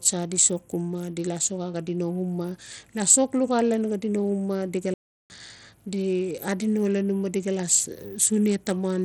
tsa di soxa uma di laa soxa xadi no umaa di laa sox luxal lalan xadi no umaa di xaa adi no lalan umaa o di laa sune taman o